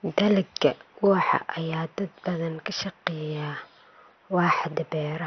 Dalagga ubaxa ayaa dad badan ka shaqeeya waaxda beeraha.